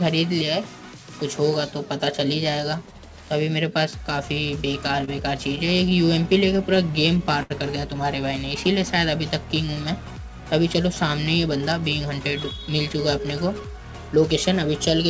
ख़रीद लिया है कुछ होगा तो पता चल ही जाएगा अभी मेरे पास काफ़ी बेकार बेकार चीज़ है एक यू एम पी लेके पूरा गेम पार कर गया तुम्हारे भाई ने इसीलिए शायद अभी तक किंग हूँ मैं अभी चलो सामने ये बंदा बींग हंड्रेड मिल चुका है अपने को लोकेशन अभी चल के